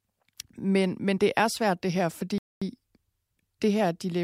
men, men det er svært det her, fordi det her dilemma,